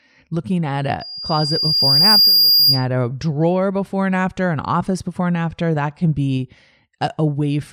Looking at a closet before and after, looking at a drawer before and after, an office before and after, that can be a, a way for